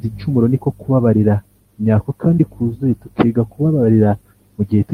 igicumuro niko kubabarira nyako kandi kuzuye tukiga kubabarira mugihe